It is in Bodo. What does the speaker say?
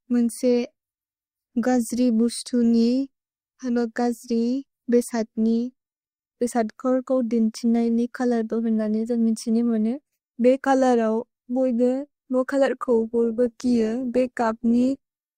मन्से गज्रि बुश्तु नि, हल्ब गज्रि बेसत् नि। भेसत् कोर् को दिन् त्सिन् नै नि चोलोर् बो बेन् द ने दन् मिन् त्सिन् ने मोने। भे चोलोर् औ बोइदे, बो चोलोर् को बोइब किये। भे काप् नि